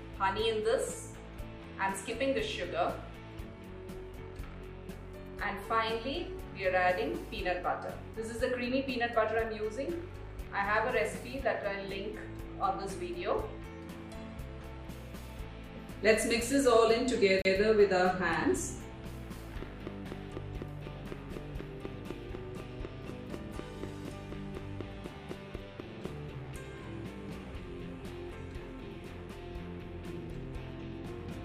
honey in this. I'm skipping the sugar. And finally, we are adding peanut butter. This is the creamy peanut butter I'm using. I have a recipe that I'll link on this video. Let's mix this all in together with our hands.